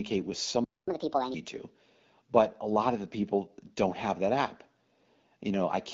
with some of the people I need to but a lot of the people don't have that app. You know, I